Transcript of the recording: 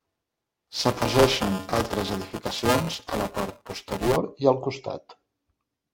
S'afegeixen altres edificacions a la part posterior i al costat.